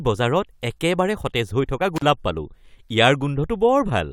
বজাৰত একেবাৰে সতেজ হৈ থকা গোলাপ পালোঁ। ইয়াৰ গোন্ধটো বৰ ভাল।